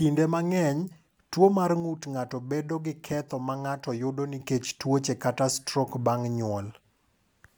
"Kinde mang’eny, tuwo mar ng’ut ng’ato bedo gi ketho ma ng’ato yudo nikech tuoche kata stroke bang’ nyuol."